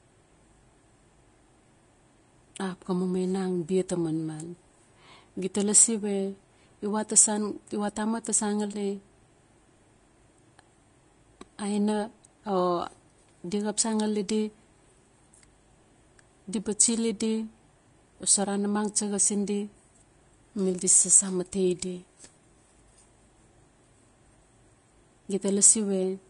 axap xa mamainang bia ta manman gita lasi we iwa ta san iwa tamat ta san ngali aina o di xap san ngali di, mil di sas amante di, gita lasi we